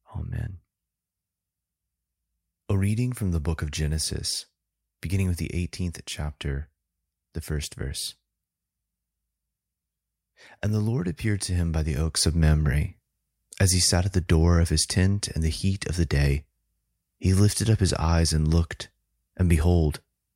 Amen. A reading from the book of Genesis, beginning with the 18th chapter, the first verse. And the Lord appeared to him by the oaks of Mamre, as he sat at the door of his tent in the heat of the day. He lifted up his eyes and looked, and behold,